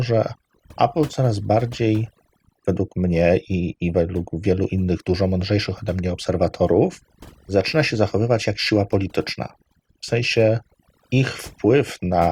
że Apple coraz bardziej, według mnie i, i według wielu innych dużo mądrzejszych ode mnie obserwatorów, zaczyna się zachowywać jak siła polityczna. W sensie ich wpływ na